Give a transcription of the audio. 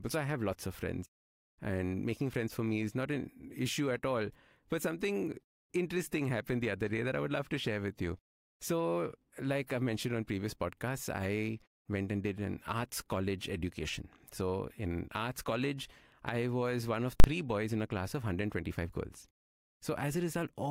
So I have lots of friends, and making friends for me is not an issue at all. But something interesting happened the other day that I would love to share with you. So, like I mentioned on previous podcasts, I went and did an arts college education. So, in arts college, I was one of three boys in a class of 125 girls. So, as a result,